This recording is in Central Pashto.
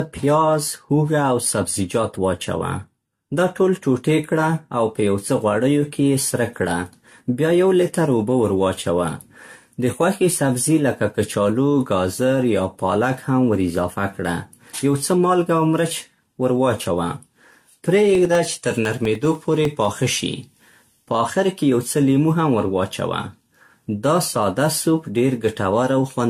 پیاز، هوږه، او سبزیجات واچوه. دا ټول ټوټې کړه او په یو څه غوړيو کې يې سره کړه. بیا یو لیتر اوبه ور واچوه. د خوښې سبزي لکه کچالو، گاذر، یا پالک هم ور اضافه کړه. یو څه مالګه او مرچ ور واچوه. پرې يې ږده چې تر نرمېدو پورې پاخه شي. په آخر کې یو څه لیمو هم ور واچوه. دا ساده سوپ ډېر ګټور او